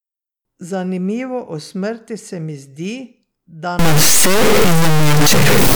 Zanimivo o smrti se mi zdi, da nas vse izenači.